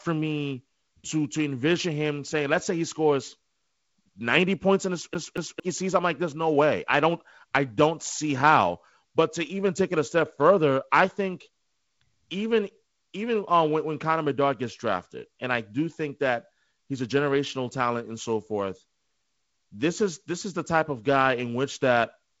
for me to to envision him saying, let's say he scores 90 points in his, in rookie season. I'm like, there's no way. I don't I don't see how. But to even take it a step further, I think even even uh, when, when Connor Bedard gets drafted, and I do think that he's a generational talent and so forth. This is this is the type of guy in which that